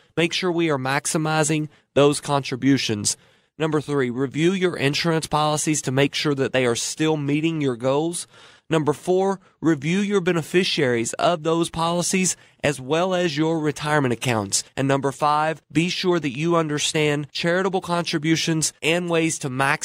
Make sure we are maximizing those contributions. Number three, review your insurance policies to make sure that they are still meeting your goals. Number four, review your beneficiaries of those policies as well as your retirement accounts. And number five, be sure that you understand charitable contributions and ways to